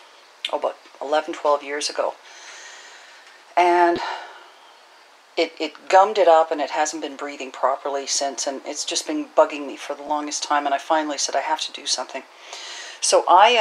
oh, about 11, 12 years ago. And it, it gummed it up and it hasn't been breathing properly since. And it's just been bugging me for the longest time. And I finally said I have to do something. So I